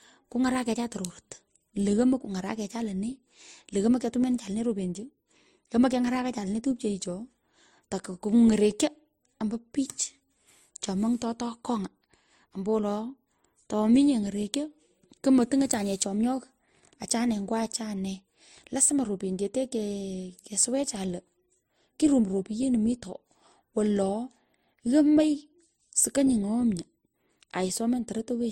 kung. arakecha tororot. lo yomoi kung’arakecha lene. lo yomoi ketumianacha lene ropyenichu. yomoi keng’arakacha lene tupchoicho taku kungwin ng’arekyo ombo pich chomony’toto akong’a ombowolo tominye ny’orekyo. kumatiny’echanye chomyoi nyo achane. Lazima ropyenichete kesuwecha lo kirumu ropyenu mito. wolo yomi sukonyi ny’omyo. aisomonyi tororot